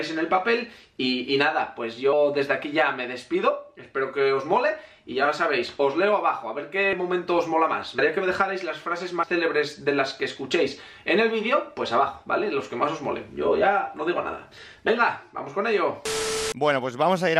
en el papel y nada, pues yo desde aquí ya me despido, espero que os mole y ya lo sabéis, os leo abajo, a ver qué momento os mola más. gustaría que me dejarais las frases más célebres de las que escuchéis en el vídeo, pues abajo, ¿vale? Los que más os molen. Yo ya no digo nada. Venga, vamos con ello. Bueno, pues vamos a ir